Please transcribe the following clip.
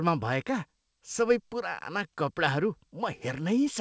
भएका सबै पुराना कपडाहरू म हेर्नै